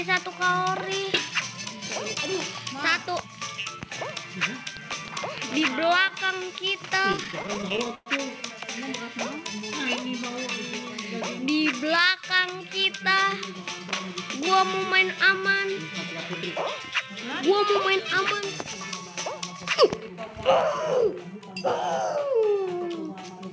satu kaori satu di belakang kita di belakang kita gua mau main aman gua mau main aman